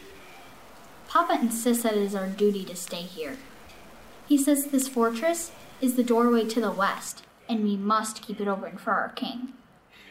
Papa insists that it is our duty to stay here. He says this fortress is the doorway to the west, and we must keep it open for our king.